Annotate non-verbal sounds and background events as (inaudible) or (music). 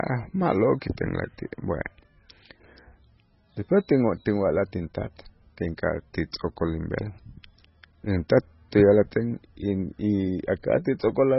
(unintelligible) ma'lo' kiten la'ayti' bueno después tinw tinwa'laj tintat kink'atij tz'o'kol inb'el, intat tuya'lajten y aka'aj ti tz'o'kol